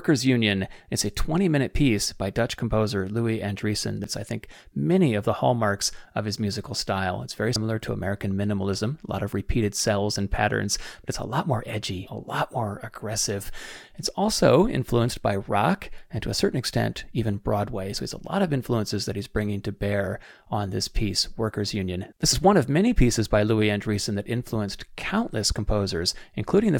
Workers' Union. It's a 20 minute piece by Dutch composer Louis Andriessen that I think, many of the hallmarks of his musical style. It's very similar to American minimalism, a lot of repeated cells and patterns, but it's a lot more edgy, a lot more aggressive. It's also influenced by rock and to a certain extent, even Broadway. So he's a lot of influences that he's bringing to bear on on this piece, Workers' Union. This is one of many pieces by Louis Andriessen that influenced countless composers, including the